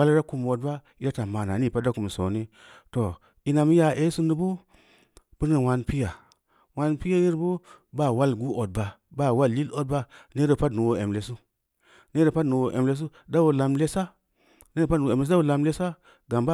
mal kunu odba ira taa ma’ naa nii pad da kunu soni, too, ina mu yaa ei sin neu boo beuneu nulan pi’ya, nulam pi’ yereu boo baa wal geu odba baa wal yil odba neree pad naa oo em cesu, neree pad muu oo em lesu, da boo lam cesa neree pad nuu oo em lesu da oo lam lesa gam baa